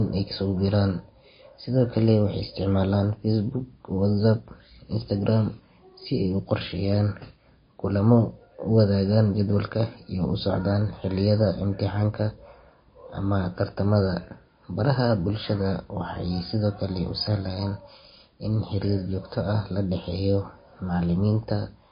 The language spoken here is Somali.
inay ku soo biiraan. Sidoo kale, waxay isticmaalaan Facebook, WhatsApp, iyo Instagram si ay u qorsheeyaan kulamo, u wadaagaan jadwalka iyo u la socdaan xilliyada imtixaanka ama tartamada. Baraha bulshada waxay sidoo kale u sahlayaan in xiriir joogto ah laga dhaxeeyo macallimiinta